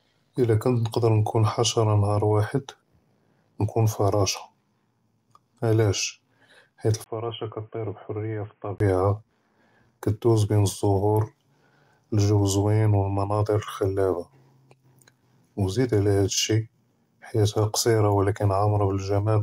אִלָּא כּוֹנְת נְקַדֵּר נְכוּן חַשַׁרַה נְהַאר וָאחֵד כַּנְכוּן פְּרַאשָׁה, עְלַאש? חִית אֶלְפְּרַאשָׁה כַּתְטִיר בִּחְרִיַּה פֶּאלְטַבִּיעַה וּכַתְדוּז בֵּין אֶזְּהוּר, אֶלְגַ'ו זְוִין וְאֶלְמַנַאצֶ'ר חְלַאבַּה, וּזִיד עַלָּא הָאד אֶשִּׁי חְיַאתְהָא קְצִירָה וְלָכִּין עָאמְרָה בִּלְגַ'מָאל